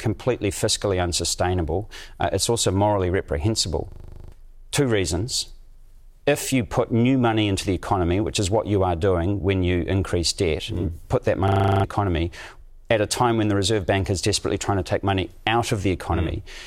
completely fiscally unsustainable. Uh, it's also morally reprehensible. Two reasons. If you put new money into the economy, which is what you are doing when you increase debt, mm. and put that money economy at a time when the Reserve Bank is desperately trying to take money out of the economy,